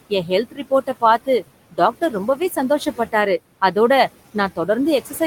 என் health ரிப்போர்ட்ட பார்த்து doctor ரொம்பவே சந்தோஷப்பட்டாரு, அதோட நான் தொடர்ந்து எக்சர்சைஸ்